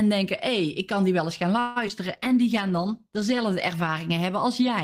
en denken: hé, hey, ik kan die wel eens gaan luisteren. En die gaan dan dezelfde ervaringen hebben als jij.